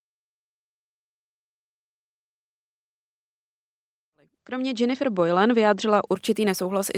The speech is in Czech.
Někteří signatáři, jak už jsme zmínili, se později od celé akce akce distancovali. Kromě Jennifer Boylan vyjádřila určitý nesouhlas i